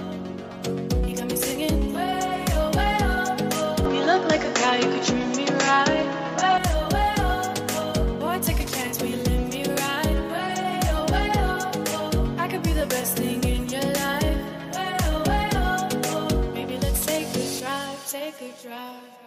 oh. You got me singing way oh way oh oh. You look like a guy could treat me right. Way oh way oh oh. Boy, take a chance, will you let me ride? Way oh way oh oh. I could be the best thing. take a drive.